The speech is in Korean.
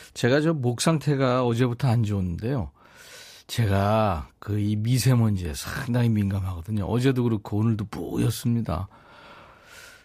제가 저 목 상태가 어제부터 안 좋은데요. 제가 그 이 미세먼지에 상당히 민감하거든요. 어제도 그렇고 오늘도 뿌였습니다.